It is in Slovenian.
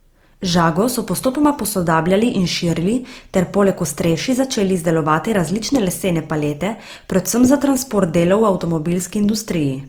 Žago so postopoma posodabljali in širili ter poleg ostrešij začeli izdelovati različne lesene palete, predvsem za transport delov v avtomobilski industriji.